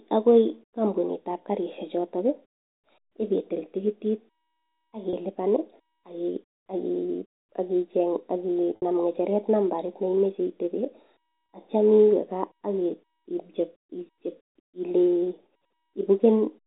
akoii kampuniit ab karishiek chotok ipitil tikitiit akilipan akinam ngecheret nambarit nemechee itepee atya iwekaa akilee ibuken